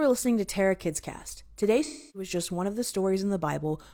for listening to Terra Kids Cast. Today's just one of the stories in the Bible,